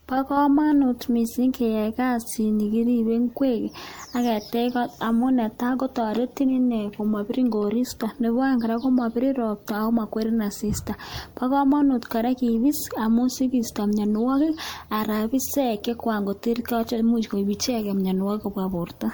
Bokomonut mising keyai kasini kiribe ing'wek ak ketech koot amun netaa kotoretin inee komobirin koristo, neboo oeng kora komobirin robta akomokwerin asista, bokomonut kora kibis amun sikisto mionwokik alaan isek cheimuch koib ichek mionwokik kobwa borto.